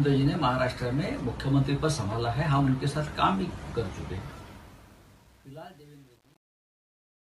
जी ने महाराष्ट्र में मुख्यमंत्री पद संभाला है हम उनके साथ काम भी कर चुके हैं फिलहाल देवेंद्र जी